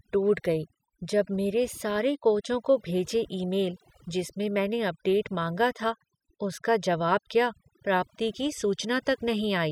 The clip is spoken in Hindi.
टूट गई जब मेरे सारे कोचों को भेजे ईमेल, जिस में मैंने अपडेट माँगा था, उसका जवाब क्या, प्राप्ति की सूचना तक नहीं आई।